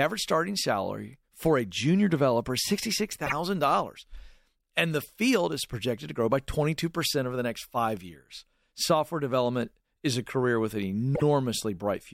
average starting salary for a junior developer is $66,000. And the field is projected to grow by 22% over the next five years. Software development is a career with an enormously bright